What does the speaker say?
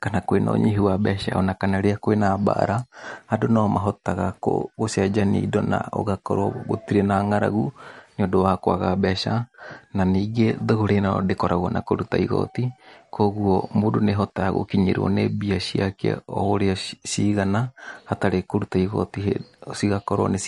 kana kwĩ na ũnyihu wa mbca kana wĩ na mbara, andũ no mahotaga gũ gũcenjania indo na gũgakorwo gũtirĩ na ng'aragu, nĩ ũndũ wa kwaga mbeca. Na ningĩ thũgũrĩ-ĩno ndĩkoragwo na kũruta igooti, koguo mũndũ nĩahotaga gũkinyĩrwo nĩ mbia ciake o ũrĩa cigana, hatarĩ kũruta igooti cigakorwo nĩ